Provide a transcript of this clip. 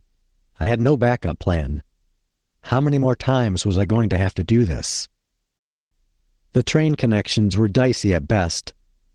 I had no backup plan. How many more times was I going to have to do this? The train connections were dicey at best,